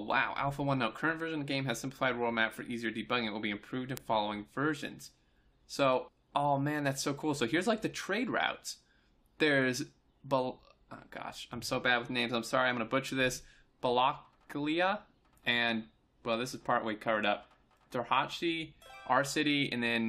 wow. Alpha 1 note. Current version of the game has simplified world map for easier debugging. It will be improved in following versions. So Oh, man, that's so cool. So here's like the trade routes. There's, Bal- oh gosh, I'm so bad with names. I'm sorry. I'm going to butcher this. Balaklia and, well, this is part covered up. Darhachi, our city, and then